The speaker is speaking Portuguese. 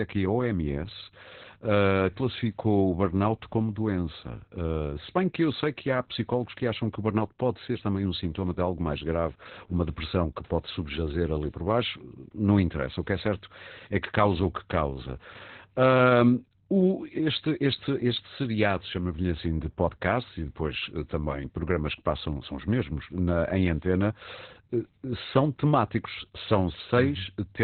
é que a OMS uh, eh, classificou o burnout como doença. Uh, se bem que eu sei que há psicólogos que acham que o burnout pode ser também um sintoma de algo mais grave, uma depressão que pode subjazer ali por baixo. Não interessa. O que é certo é que causa o que causa. Uh, o, este, este, este seriado, chama-lhe assim, de podcast e depois eh, também programas que passam, são os mesmos, na, em antena, eh, são temáticos. São seis uhum.